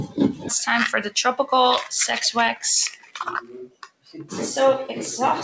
it's time for the tropical sex wax so